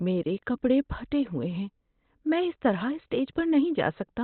میرے کپڑے پھٹے ہوئے ہیں۔ میں اس طرح اسٹیج پر نہیں جا سکتا۔